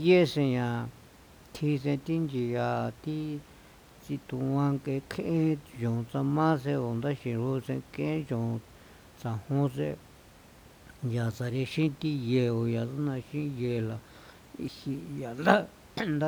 yee sen yaa thjin sen thi nchia thi situan ngee kjen chu tsama chu ndaxi xrusen ke nchon tsajon sen yaa sarexin thiyee guya xruna xi geela jii ya nda nda